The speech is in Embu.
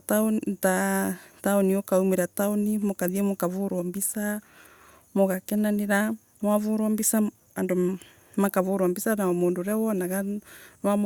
thayu